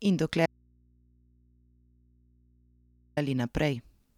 In dokler delali naprej.